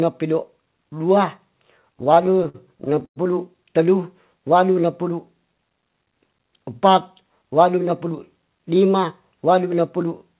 ne pido dua wadu ne pedu tedu wadu ne pedu epat wadu ne pedu dima wadu ne pedu